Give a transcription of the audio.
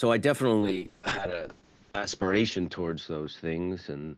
so I definitely had a aspiration towards those things and.